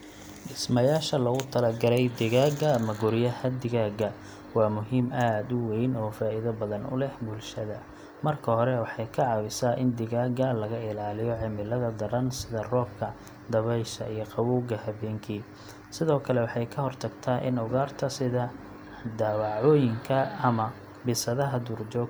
Dhismayaasha loogu talagalay digaagga, ama guryaha digaagga, waa muhiim aad u weyn oo faa’iido badan u leh bulshada. Marka hore, waxay ka caawisaa in digaagga laga ilaaliyo cimilada daran sida roobka, dabaysha iyo qabowga habeenkii. Sidoo kale, waxay ka hortagtaa in ugaarta sida dawacooyinka ama bisadaha duurjoogta